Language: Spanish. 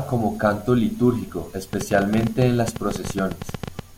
como canto litúrgico, especialmente en las procesiones.